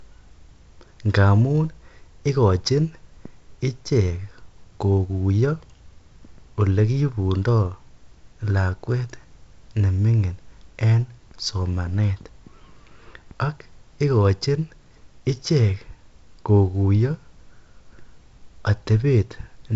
ngamuun igochin ichek koguyo olegibundoo lakweet nemingin en somaneet, ak igochin ichek koguyo atebeet